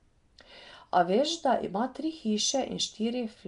A veš, da ima tri hiše in štiri